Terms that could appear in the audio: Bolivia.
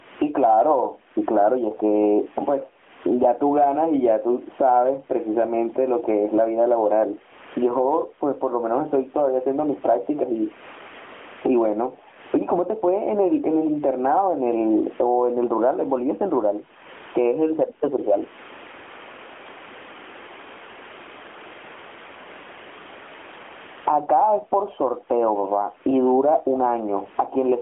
Sí, claro, sí, claro, y es que pues ya tú ganas y ya tú sabes precisamente lo que es la vida laboral. Yo pues por lo menos estoy todavía haciendo mis prácticas y, y bueno. Oye, ¿cómo te fue en el, en el internado, en el, o en el rural? En Bolivia es el rural, que es el servicio social. Acá es por sorteo, papá, y dura un año. A quien le